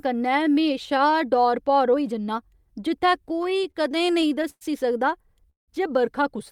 कन्नै म्हेशा डौर भौर होई जन्नां जित्थै कोई कदें नेईं दस्सी सकदा जे बरखा